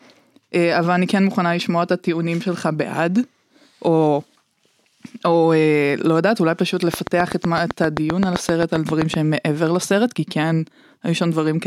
אה, אבל אני כן מוכנה לשמוע את הטיעונים שלך בעד, או, או אה, לא יודעת, אולי פשוט לפתח את, את הדיון על הסרט, על דברים שהם מעבר לסרט, כי כן, היו שם דברים